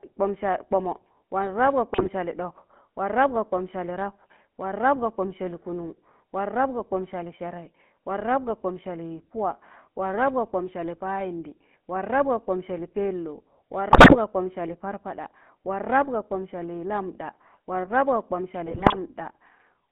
kbọm- sali kbọmọ. wọn rap ga kbọmọ. wọn rap ga kbọmọ salị ɗọk. wọn rap ga kbọmọ salị rap. wọn rap ga kbọmọ salị kụụnụṇ. wọn rap ga kbọmọ salị sẹẹrẹị. wọn rap ga kbọmọ salị pụwa. wọn rap ga kbọmọ salị payịndị. wọn rap ga kbọmọ salị pẹlou. wọn rap ga kbọmọ salị parpaɗa. wọn rap ga kbọmọ salị lamɗa. wọn